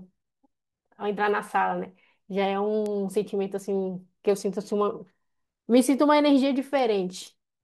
ao entrar na sala, né? Já é um sentimento assim que eu sinto assim uma me sinto uma energia diferente.